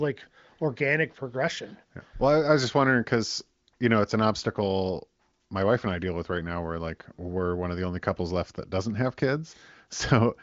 like organic progression. Yeah. Well, I, I was just wondering because you know it's an obstacle my wife and I deal with right now where like we're one of the only couples left that doesn't have kids. So